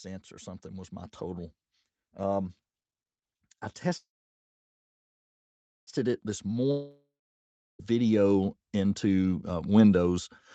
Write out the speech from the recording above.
or something was my total. Um, I tested it this morning video into uh, Windows